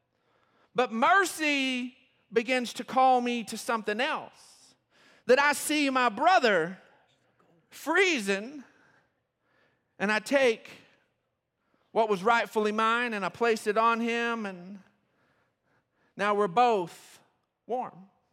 But mercy begins to call me to something else. That I see my brother freezing, and I take what was rightfully mine and I place it on him, and now we're both warm.